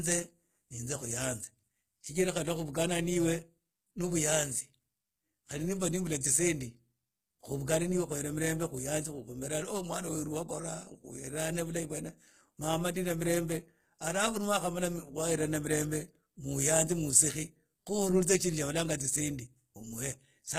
inze khuyanze shijira khali lwa khubughana na iwe nu buyanzi khali ni mb ani mbula tsisendi khubugani na iwe khuhere milembe khuyanzi khubola mwana weru wakhora uhula bulahi bwene ma mbane milembe maa allafu mwkhamala khuherana milembe muyanze musekhe khu uhutse tsa shindu tsia balanga tsisendi omuhe sasa